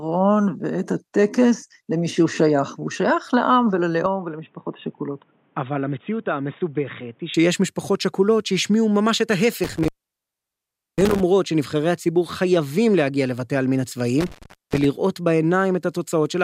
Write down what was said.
הזיכרון ואת הטקס למי שהוא שייך, והוא שייך לעם וללאום ולמשפחות השכולות. אבל המציאות המסובכת היא שיש משפחות שכולות שהשמיעו ממש את ההפך אומרות שנבחרי הציבור חייבים להגיע לבתי עלמין הצבאיים, ולראות בעיניים את התוצאות של